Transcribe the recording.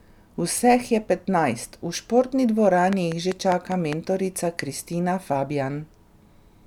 Vseh je petnajst, v športni dvorani jih že čaka mentorica Kristina Fabijan.